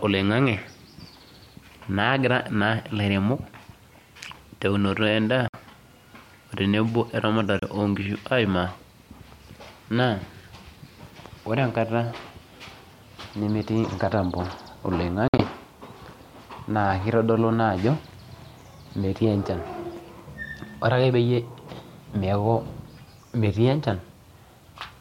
oloing'ange nagira ilairemok tenebo ilaramatak loonkishu aimaaa naa ore enkata nemetii inkatambo oloing'ange naa keitodolu naa ajo metii enchan ore peeku metii enchan